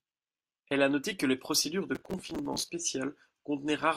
Elle a noté que les procédures de confinement spéciales contenaient rarement